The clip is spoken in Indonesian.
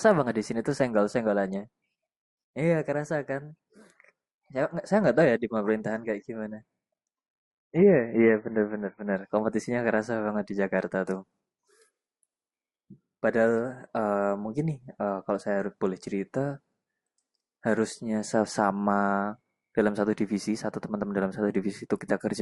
banget di sini tuh senggol-senggolannya. Iya, kerasa kan. Saya nggak saya nggak tahu ya di pemerintahan kayak gimana. Iya, iya bener-bener bener. Kompetisinya kerasa banget di Jakarta tuh. Padahal eh, mungkin nih eh, kalau saya boleh cerita harusnya sama dalam satu divisi, satu teman-teman dalam satu divisi itu kita